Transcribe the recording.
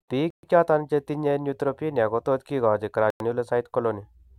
Biik choton chetinye neutropenia kotot kigachi granulocyte colony